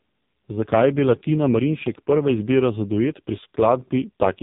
Zakaj je bila Tina Marinšek prava izbira za duet pri skladbi Taki